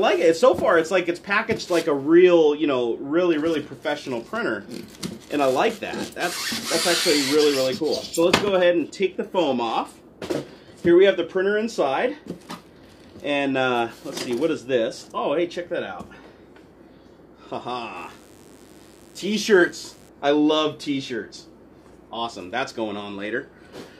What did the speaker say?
like it. So far, it's like it's packaged like a real, you know, really, really professional printer, and I like that. That's that's actually really, really cool. So let's go ahead and take the foam off. Here we have the printer inside, and uh, let's see, what is this? Oh, hey, check that out. Haha. T-shirts. I love T-shirts. Awesome. That's going on later.